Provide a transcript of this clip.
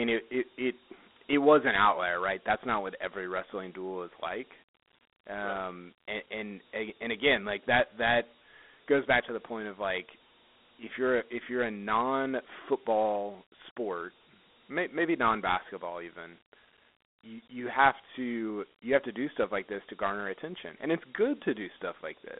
it, it, it it was an outlier, right? That's not what every wrestling duel is like. Um, right. and, and, and again, like that, that goes back to the point of like, if you're, a, if you're a non football sport, may, maybe non basketball even, you, you have to, you have to do stuff like this to garner attention. And it's good to do stuff like